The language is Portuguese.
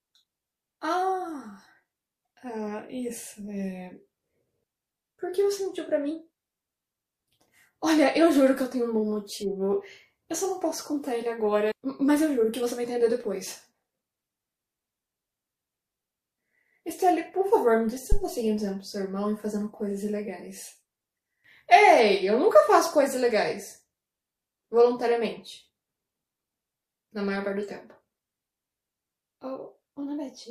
isso. É... Por que você mentiu para mim? Olha, eu juro que eu tenho um bom motivo. Eu só não posso contar ele agora, mas eu juro que você vai entender depois. Estelle, por favor, me diz se você está seguindo exemplo do seu irmão e fazendo coisas ilegais. Ei, eu nunca faço coisas ilegais. Voluntariamente. Na maior parte do tempo. Ô, oh, Ana Beth,